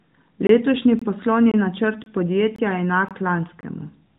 Letošnji poslovni načrt podjetja je enak lanskemu.